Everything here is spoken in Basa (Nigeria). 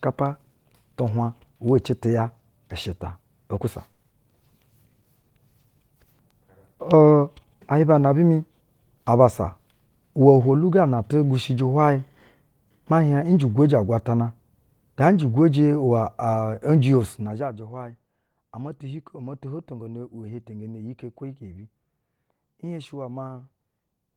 ushɛkaoa tu nhwu uwa ci ti ya i shɛ ta. Okwo sa or, ashiɛba anabi mi a bassa, iwɛ ohwolu ga na ɛeti gwushiji hwajɛ mɛ hieŋ, njɛ-ugwajɛ agwatana, nga njɛ-ugwojɛ iwɛ aa n. G. O’s na zhajɛ hwajɛ omo ti hi, o mo ti hotongono iwɛ ihetengene iwɛ iyi-ike kwo iyebi. Nhenshi iwɛ maa,